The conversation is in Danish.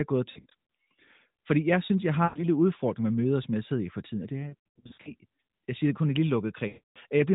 gået og tænkt, fordi jeg synes, jeg har lille udfordring med møder, som jeg sidder i for tiden, og det er, at jeg bliver måske, jeg siger det kun i lille lukket kreds, at jeg bliver